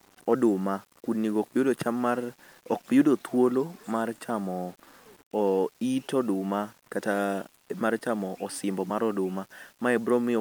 oduma, kudnigo okbiyudo cham, okbiyudo thuolo mar chamo o it oduma kata mar chamo osimbo mar oduma. Mae bro mio